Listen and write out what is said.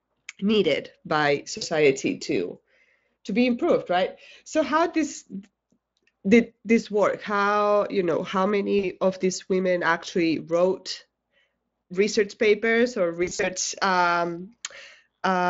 needed by society to to be improved, right? So how this did this work? How you know how many of these women actually wrote research papers or research um, uh,